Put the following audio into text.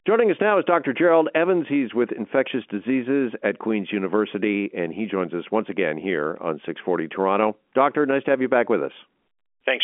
Joining us now is Dr. Gerald Evans. He's with infectious diseases at Queen's University, and he joins us once again here on 640 Toronto. Doctor, nice to have you back with us. Thanks,